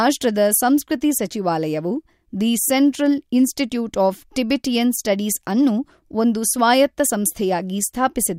ರಾಷ್ಟ್ರದ ಸಂಸ್ಕೃತಿ ಸಚಿವಾಲಯವು, the central institute of Tibetan ಸ್ಟಡೀಸ್‌ಅನ್ನು ಒಂದು ಸ್ವಾಯತ್ತ ಸಂಸ್ಥೆಯಾಗಿ ಸ್ಥಾಪಿಸಿದೆ.